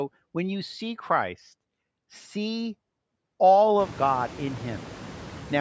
when you see Christ, see all of God in him. Now